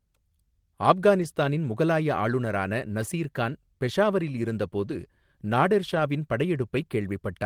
ஆப்கானிஸ்தானின் முகலாய ஆளுநரான நசீர் கான் பெஷாவரில் இருந்தபோது, நாடெர் ஷாவின் படையெடுப்பைக் கேள்விப்பட்டார்.